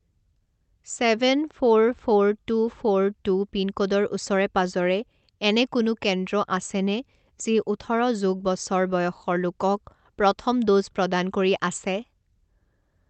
Seven four four two four two পিনক'ডৰ ওচৰে পাঁজৰে এনে কোনো কেন্দ্ৰ আছেনে যি ওঠৰ যোগ বছৰ বয়সৰ লোকক প্ৰথম ড'জ প্ৰদান কৰি আছে?